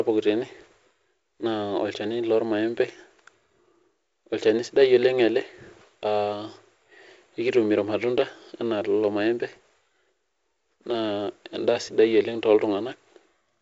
sapuk tene na olchanu lormaembe olchani sidai ele amu ekitumie maua anaa lolomaembe na endaa sidai oleng toltunganak